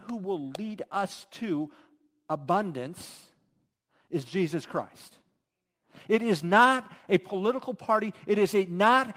who will lead us to abundance is Jesus Christ? It is not a political party, it is a, not